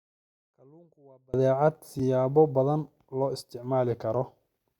Kalluunku waa badeecad siyaabo badan loo isticmaali karo.